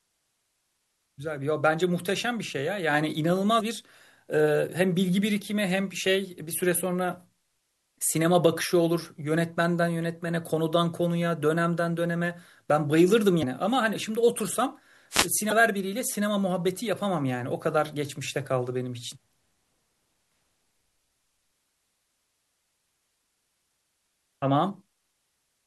Güzel bir. Yo, bence muhteşem bir şey ya. Yani inanılmaz bir e, hem bilgi birikimi hem şey bir süre sonra Sinema bakışı olur. Yönetmenden yönetmene, konudan konuya, dönemden döneme. Ben bayılırdım yani. Ama hani şimdi otursam e, sinema sever biriyle sinema muhabbeti yapamam yani. O kadar geçmişte kaldı benim için. Tamam.